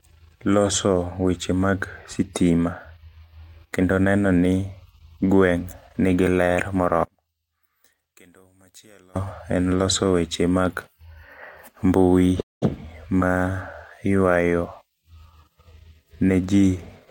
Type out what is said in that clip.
loso weche mag sitima, kendo nenoni gweng' nigi ler moromo, kendo machielo en loso weche mag mbui mayuayo neji